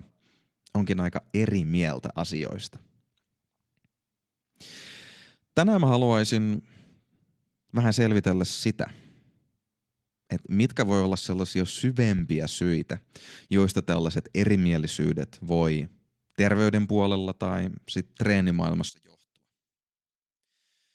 onkin aika eri mieltä asioista. Tänään mä haluaisin vähän selvitellä sitä – että mitkä voi olla sellaisia syvempiä syitä, joista tällaiset erimielisyydet voi terveyden puolella tai sitten treenimaailmassa johtua.